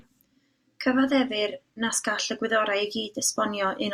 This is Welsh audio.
Cyfaddefir nas gall y gwyddorau i gyd esbonio un